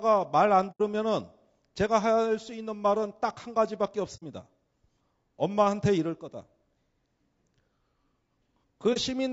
말 안 들으면은 제가 할 수 있는 말은 딱 한 가지밖에 없습니다. 엄마한테 이럴 거다. 그 시민단체